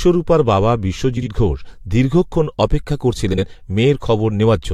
বিশ্বরূপার বাবা বিশ্বজিৎ ঘোষ দীর্ঘক্ষণ অপেক্ষা করছিলেন মেয়ের খবর নেওয়ার